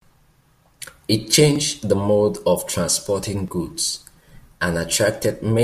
It changed the mode of transporting goods, and attracted many